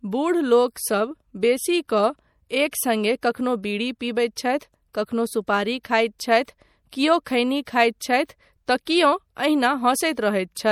बूढ़ लोकसब बैसि कऽ एक सङ्गे कखनो बीड़ी पिबैत छथि, कखनो सुपारी खाइत छथि, कियो खैनी खाइत छथि तँ कियो एहिना हसैत रहैत छथि।